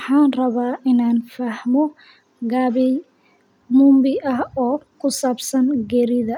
Waxaan rabaa inaan fahmo gabay mumbi ah oo ku saabsan geerida